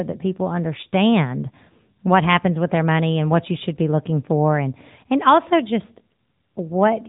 that people understand what happens with their money and what you should be looking for and and also just what